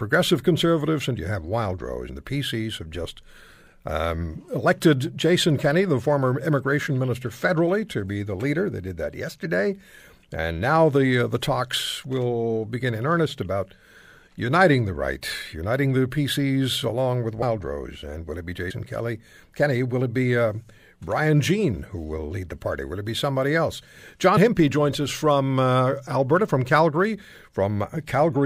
progressive conservatives and you have Wildrose, and the PCs have just um, elected Jason Kenney, the former immigration minister federally, to be the leader. They did that yesterday. And now the, uh, the talks will begin in earnest about – uniting the right, uniting the PCs along with Wildrose. And will it be Jason Kelly? Kenney, will it be uh, Brian Jean who will lead the party? Will it be somebody else? John Himpe joins us from uh, Alberta, from Calgary, from Calgary